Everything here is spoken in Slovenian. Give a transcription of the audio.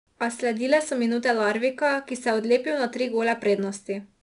A sledile so minute Larvika, ki se je odlepil na tri gole prednosti.